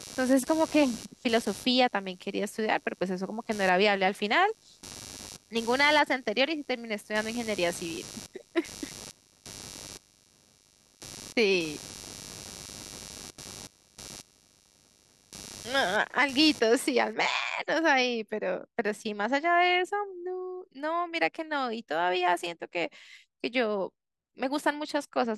entonces como que filosofía también quería estudiar, pero pues eso como que no era viable al final. Ninguna de las anteriores y terminé estudiando ingeniería civil. Sí, ah, alguito, sí, al menos ahí, pero, pero sí, más allá de eso, no, no, mira que no. Y todavía siento que, que yo me gustan muchas cosas,